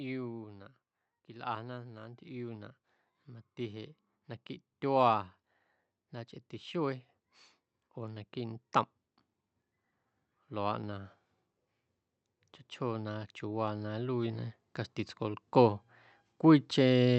nntꞌiuuna quilꞌana na nntꞌiuunaꞌ mati jeꞌ naquiiꞌ tyuaa jnda̱ jaachꞌeeti xuee naquiiꞌ ntomꞌ luaaꞌ na chjoo chjoo na chiuuwaa na nluiiñe caxti tscolcoo. Cwiicheⁿ